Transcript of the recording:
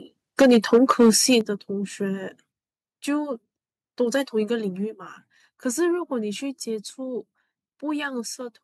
跟你同科系的同学，就都在同一个领域嘛。可是如果你去接触不一样的社